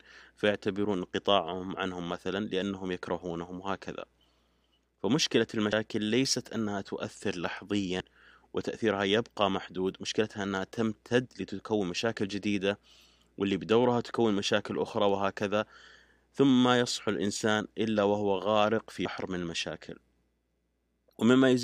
فيعتبرون انقطاعهم عنهم مثلا لأنهم يكرهونهم وهكذا فمشكلة المشاكل ليست أنها تؤثر لحظيا وتأثيرها يبقى محدود مشكلتها أنها تمتد لتكون مشاكل جديدة واللي بدورها تكون مشاكل أخرى وهكذا ثم ما يصحو الإنسان إلا وهو غارق في بحر من المشاكل ومما يزيد